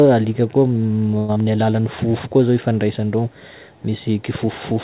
alika koa amin'ny alalan'ny fofo koa zao ifandraisandreo, misy kifofofo